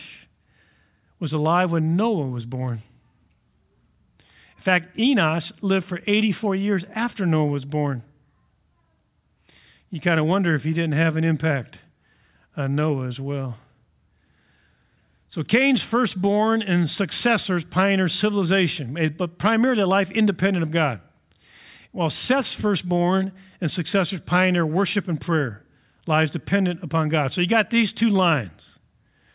was alive when Noah was born. In fact, Enosh lived for 84 years after Noah was born. You kind of wonder if he didn't have an impact on Noah as well. So Cain's firstborn and successors pioneered civilization, but primarily a life independent of God. While Seth's firstborn and successors pioneer worship and prayer, lives dependent upon God. So you got these two lines.